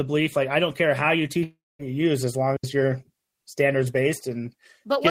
belief like I don't care how you teach you use, as long as you're standards based and but kids